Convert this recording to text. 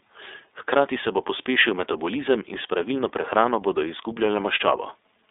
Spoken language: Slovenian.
Hkrati se bo pospešil metabolizem in s spravilno prehrano bodo izgubljale maščobo.